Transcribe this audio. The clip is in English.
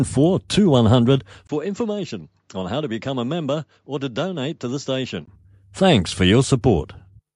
2100 for information on how to become a member or to donate to the station. Thanks for your support.